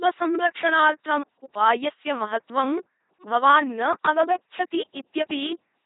स्वसंरक्षणार्थम् उपायस्य महत्त्वं भवान् न अवगच्छति इत्यपि